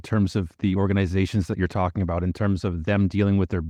terms of the organizations that you're talking about in terms of them dealing with their